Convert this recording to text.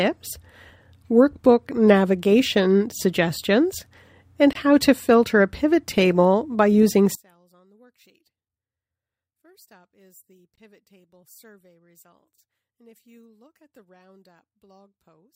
tips, workbook navigation suggestions, and how to filter a pivot table by using cells on the worksheet. First up is the pivot table survey results. And if you look at the Roundup blog post,